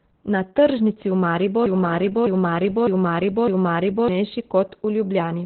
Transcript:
Na tržnici v Mariboru cenejši kot v Ljubljani.